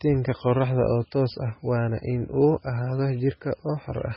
iftiinka qoraxda oo toos ah waana in uu ahaado jiirka oo xor ah